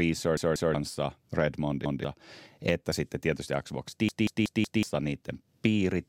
Researchin kanssa Redmondissa, että sitten tietysti Xbox-tiimin kanssa, niiden